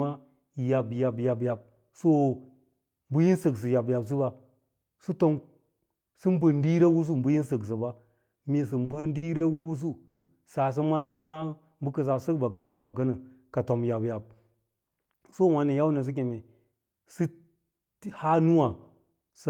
yab yab yab so bɚ yin sɚksɚ yab yab sɚɓa sɚ tom, sɚ bɚɗ diira lusu bɚ yin sɚksɚ ɓa mee sɚn bɚd diira usu saase ma bɚ kɚsaa sɚk ɓa kɚnɚ ka tom yab yab so wà nɚn nɚsɚ keme sɚ haa nûwà sɚ